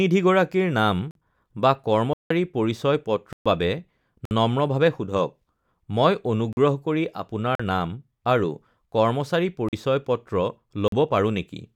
"প্ৰতিনিধিগৰাকীৰ নাম বা কৰ্মচাৰী পৰিচয়-পত্ৰ বাবে নম্ৰভাৱে সোধক: ""মই অনুগ্ৰহ কৰি আপোনাৰ নাম আৰু কৰ্মচাৰী পৰিচয়-পত্ৰ ল'ব পাৰো নেকি?"""